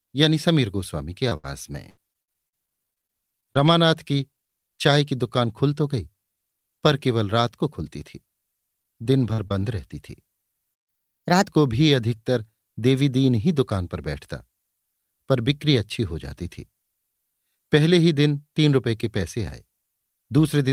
यानी समीर गोस्वामी की आवाज में रमानाथ की चाय की दुकान खुल तो गई पर केवल रात को खुलती थी दिन भर बंद रहती थी रात को भी अधिकतर देवी दीन ही दुकान पर बैठता पर बिक्री अच्छी हो जाती थी पहले ही दिन तीन रुपए के पैसे आए दूसरे